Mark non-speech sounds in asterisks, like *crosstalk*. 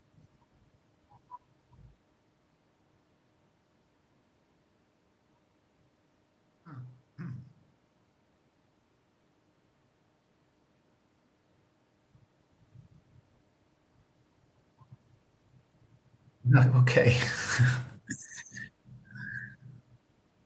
Ah, *clears throat* ah, ok. *laughs*